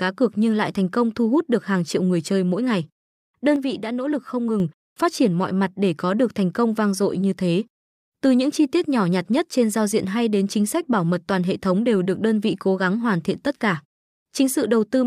cá cược nhưng lại thành công thu hút được hàng triệu người chơi mỗi ngày. Đơn vị đã nỗ lực không ngừng, phát triển mọi mặt để có được thành công vang dội như thế. Từ những chi tiết nhỏ nhặt nhất trên giao diện hay đến chính sách bảo mật toàn hệ thống đều được đơn vị cố gắng hoàn thiện tất cả. Chính sự đầu tư